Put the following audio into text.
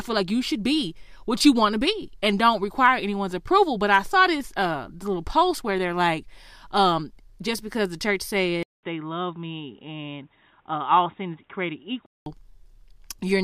feel like you should be what you want to be and don't require anyone's approval. But I saw this uh little post where they're like, um, just because the church says they love me and uh, all sin is created equal, you're